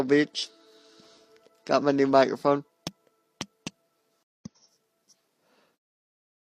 Beach. Got my new microphone. So yeah.